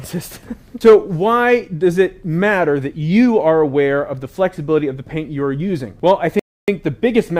system. so why does it matter that you are aware of the flexibility of the paint you're using? Well, I think the biggest